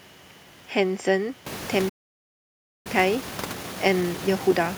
Hanson Tempie and Yehuda